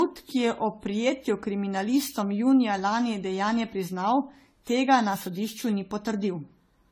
Plut, ki je ob prijetju kriminalistom junija lani dejanje priznal, tega na sodišču ni potrdil.